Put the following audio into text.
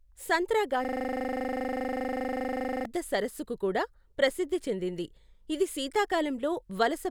సంత్రాగాచ్చి పెద్ద సరస్సుకు కూడా ప్రసిద్ధి చెందింది, ఇది శీతాకాలంలో వలస